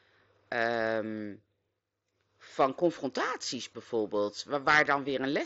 ehm, van confrontaties bijvoorbeeld, waar, waar dan weer een les